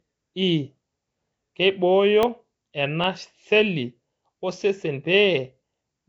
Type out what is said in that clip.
E:Keibooyo ena seli osesen pee